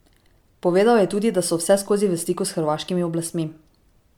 Povedal je tudi, da so vseskozi v stiku s hrvaškimi oblastmi.